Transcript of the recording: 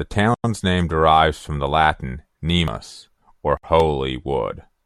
town's name derives from the Latin "nemus", or "holy wood".